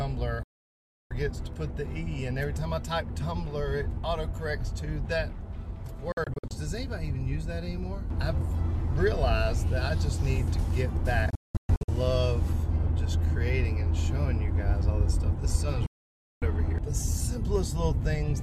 tumbler forgets to put the E and every time I type tumbler it autocorrects to that word, which does anybody even use that anymore? I've realized that I just need to get back to the love of just creating and showing little things